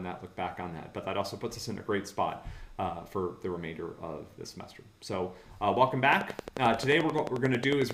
that, look back on that. But that also puts us in a great spot uh, for the remainder of the semester. So uh, welcome back. Uh, today we're what we're going to do is